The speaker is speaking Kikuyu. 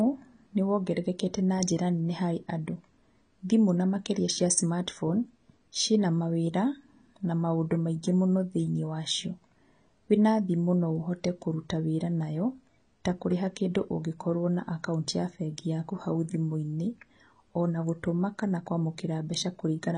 nĩ wongerereke na njĩra nene harĩ andũ, thimũ na makĩria cia smartphone ci na mawĩra na maũndũ maingĩ mũno thĩiniĩ wacio. Wĩna thimũ no ũhote kũruta wĩra nayo, ta kũrĩha kĩndũ ũngĩkorwo na akaunti ya bengi yaku hau thimũ-inĩ o na gũtũma kana kwamũkĩra mbeca kũringana